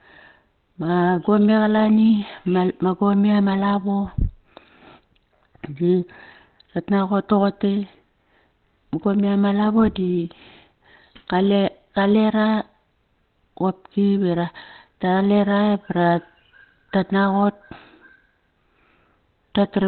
Ma gome qalani ma gome ama lavo di nguat naqot toqote, ma gome ama lavo di kale, kalera qopki ive ra, kalera barat naqot, dataram